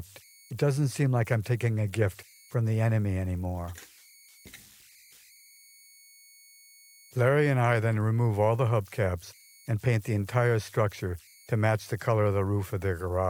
It doesn't seem like I'm taking a gift from the enemy anymore. Larry and I then remove all the hubcaps and paint the entire structure to match the color of the roof of their